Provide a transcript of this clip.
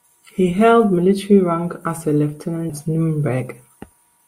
He held military rank as a Lt.General at Nuremberg.